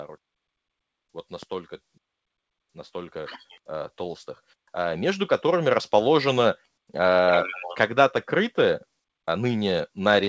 руки. Вот настолько, настолько э, толстых. Э, между которыми расположено а, когда-то крытое, а ныне на